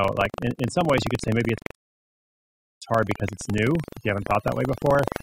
know, like in, in some ways you could say maybe it's hard because it's new if you haven't thought that way before.